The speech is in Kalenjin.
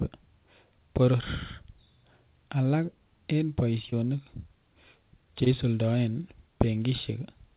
boror alak en boisionik Che isuldoen benkisiek